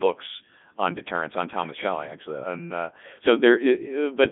books on deterrence, on Thomas Schelling, actually. And, uh, so there, but